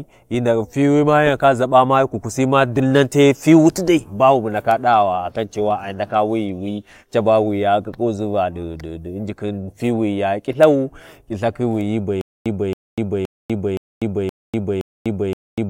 hyindaka fi wuyama hyi nda ʒabama kukusi, dinnan te, fi wuti dai babu bu ndaka ɗama akan cewa ai ndaka wi yuuwi caba wi ya ƙiƙƙuʒi ɗi Injikhin fi wi ya LhiLthau, khiLthakhi wihi